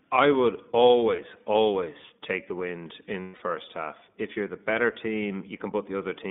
I would always, always take the wind in the first half. If you're the better team, you can put the other team